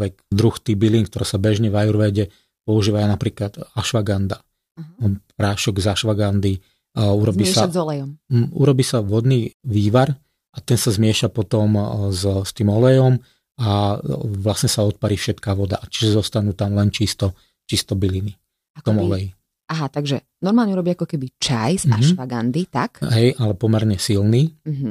druh tý bylink, ktorý sa bežne v ajurvede používa napríklad ašvaganda. Uh-huh. Prášok z ašvagandy. urobí sa, s olejom. M, hm, urobí sa vodný vývar a ten sa zmieša potom e, s, s tým olejom a e, vlastne sa odparí všetká voda. Čiže zostanú tam len čisto, čisto byliny v tom by, oleji. Aha, takže normálne robí ako keby čaj z mm-hmm. ashwagandy, tak? Hej, ale pomerne silný. Mm-hmm.